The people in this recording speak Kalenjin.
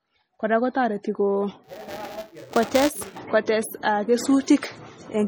koraa kotareti kotes kesutik en